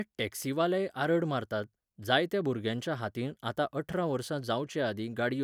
टॅक्शीवालेय आरड मारतात, जायत्या भुरग्यांच्या हातीन आतां अठरा वर्सां जावचेआदींत गाडयो